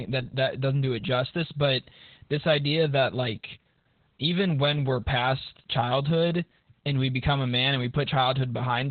that, that doesn't do it justice, but this idea that, like, even when we're past childhood and we become a man and we put childhood behind